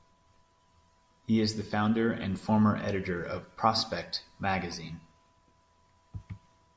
He is the founder and former editor of "Prospect" magazine.